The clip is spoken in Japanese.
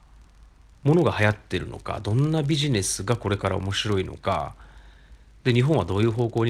ものが流行ってるのかどんなビジネスがこれから面白いのかで日本はどういう方向に